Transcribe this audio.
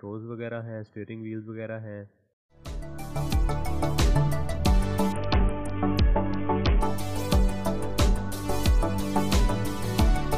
controls वगैरह हैं steering wheels वगैरह हैं